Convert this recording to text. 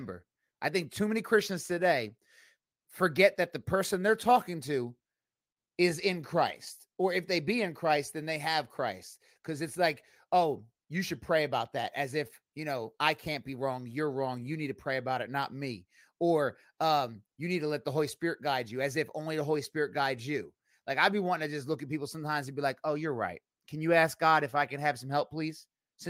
I think too many Christians today forget that the person they're talking to is in Christ. Or if they be in Christ, then they have Christ. Because it's like, oh, you should pray about that as if, you know, I can't be wrong. You're wrong. You need to pray about it, not me. Or um, you need to let the Holy Spirit guide you as if only the Holy Spirit guides you. Like I'd be wanting to just look at people sometimes and be like, oh, you're right can you ask God if I can have some help, please?